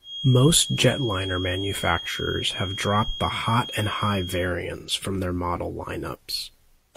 Most jetliner manufacturers have dropped the "hot and high" variants from their model lineups.